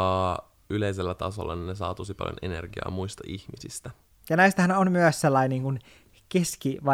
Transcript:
ja yleisellä tasolla ne saa tosi paljon energiaa muista ihmisistä. Ja näistähän on myös sellainen niin kuin keskivaihde,